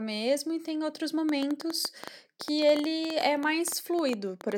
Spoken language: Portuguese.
mesmo, e tem outros momentos que ele é mais fluido. Por